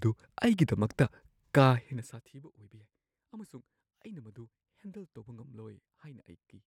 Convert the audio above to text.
ꯑꯗꯨ ꯑꯩꯒꯤꯗꯃꯛꯇ ꯀꯥ ꯍꯦꯟꯅ ꯁꯥꯊꯤꯕ ꯑꯣꯏꯕ ꯌꯥꯏ ꯑꯃꯁꯨꯡ ꯑꯩꯅ ꯃꯗꯨ ꯍꯦꯟꯗꯜ ꯇꯧꯕ ꯉꯝꯂꯣꯏ ꯍꯥꯏꯅ ꯑꯩ ꯀꯤ꯫